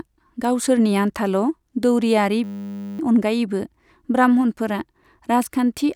गावसोरनि आन्थाल' दौरियारि अनगायैबो ब्राह्मणफोरा राजखान्थि